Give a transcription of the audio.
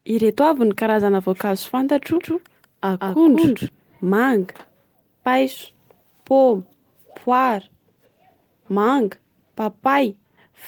Ireto avy ny karazana voankazo fantatro: akondro, manga, paiso, poma, poara, manga, papay,